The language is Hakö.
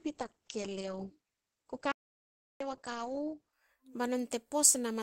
pipito a keliou. ku kamia keliou a kawu ba noni te posna mats